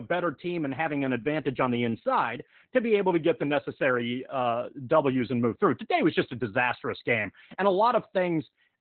better team and having an advantage on the inside to be able to get the necessary uh, W's and move through. Today was just a disastrous game and a lot of things.